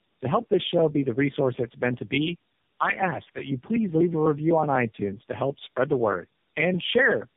To help this show be the resource it's meant to be, I ask that you please leave a review on iTunes to help spread the word and share